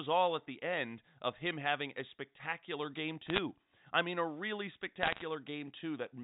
was all at the end of him having a spectacular game 2 i mean a really spectacular game 2 that